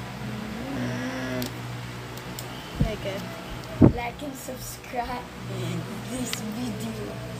Like and subscribe this video.